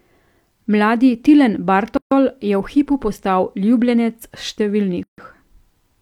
Mladi Tilen Bartol je v hipu postal ljubljenec številnih.